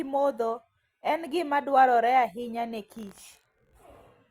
modho en gima dwarore ahinya ne kich.